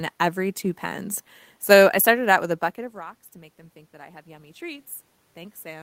every two pens. So I started out with a bucket of rocks to make them think that I have yummy treats. Thanks, Sam.